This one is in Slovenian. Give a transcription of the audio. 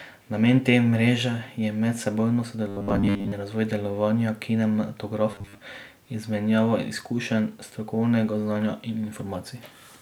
Namen te mreže je medsebojno sodelovanje in razvoj delovanja kinematografov, izmenjava izkušenj, strokovnega znanja in informacij.